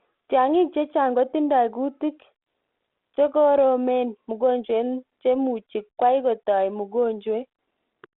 Tyang'ik chechang kotindoi kutik chegoromet mugojwet chemuji kwai kotai mugojwet.